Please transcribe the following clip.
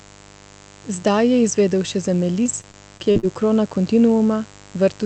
Zdaj je izvedel še za Meliz, ki je bil krona kontinuuma, vrt